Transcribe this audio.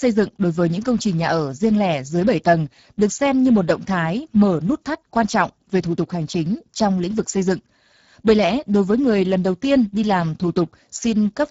xây dựng đối với những công trình nhà ở riêng lẻ dưới 7 tầng được xem như một động thái mở nút thắt quan trọng về thủ tục hành chính trong lĩnh vực xây dựng. Bởi lẽ, đối với người lần đầu tiên đi làm thủ tục xin cấp